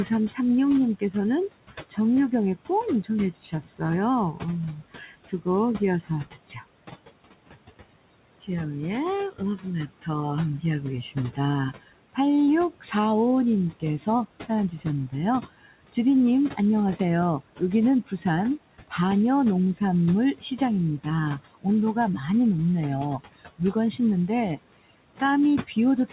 9336님께서는 정유경의 꿈 청해주셨어요. 어, 두곡 이어서 듣죠. 주현미의 러브레터 함께하고 계십니다. 8645님께서 사연 주셨는데요. 주디님, 안녕하세요. 여기는 부산 반여농산물 시장입니다. 온도가 많이 높네요. 물건 싣는데 땀이 비 오듯